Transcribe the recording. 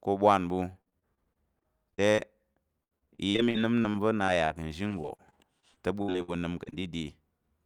ká̱ oɓwakan ɓu, te iya̱m inənəm iro nnà yà ka̱ nzhi nggo te, ɓu le ɓu nəm ka̱ ɗi ɗi